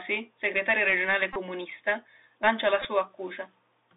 Causi, segretario regionale comunista, lancia la sua accusa.